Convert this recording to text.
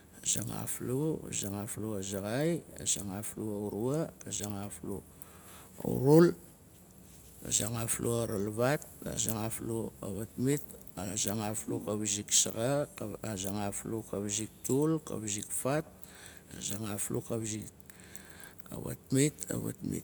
kazangaaflu, azangaflu, azaxai, azangaflu urua, azangaflu urul urulavat, azangaflu kawatmit, azangaaflu kawiziksaxa, azangaaflu kawiziktul. azangaaflu kawizikfaat,